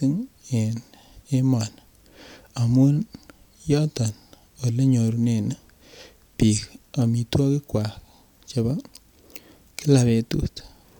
en emoni amun yoton olenyorunen biik amitwokikwak chebo kila betut